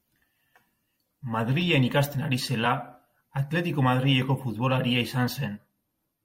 Madrilen ikasten ari zela, Atletico Madrileko futbolaria izan zen.